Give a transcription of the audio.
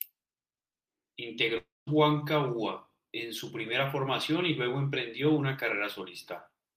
Integró Huanca Hua en su primera formación y luego emprendió una carrera solista.